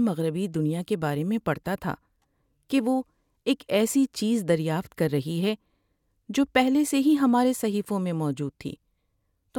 مغربی دنیا کے بارے میں پڑھتا تھا کہ وہ ایک ایسی چیز 'دریافت' کر رہی ہے جو پہلے سے ہی ہمارے صحیفوں میں موجود تھی تو